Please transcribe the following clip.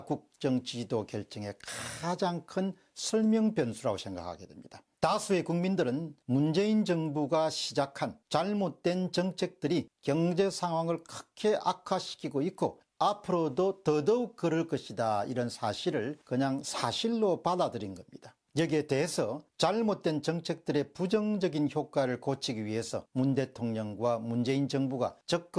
국정 지도 결정의 가장 큰 설명 변수라고 생각하게 됩니다. 다수의 국민들은 문재인 정부가 시작한 잘못된 정책들이 경제 상황을 크게 악화시키고 있고 앞으로도 더더욱 그럴 것이다 이런 사실을 그냥 사실로 받아들인 겁니다. 여기에 대해서 잘못된 정책들의 부정적인 효과를 고치기 위해서 문 대통령과 문재인 정부가